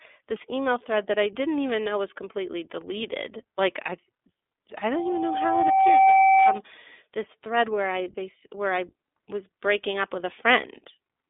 this email thread that I didn't even know was completely deleted. Like I, I don't even know how it appeared, but from this thread where I where I was breaking up with a friend.